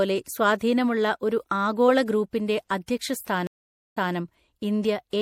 പോലെ സ്വാധീനമുള്ള ഒരു ആഗോള ഗ്രൂപ്പിന്‍റെ അധ്യക്ഷസ്ഥാനം ഇന്ത്യ